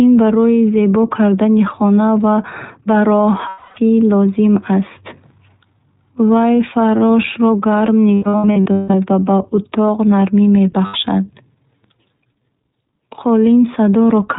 барои зебо кардани хона ва бароҳатӣ лозим аст. Вай фаршро гарм нигоҳ медорад ва ба утоқ нармӣ мебахшад. Колин садоро